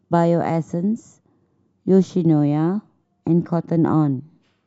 Bio Essence Yoshinoya and Cotton On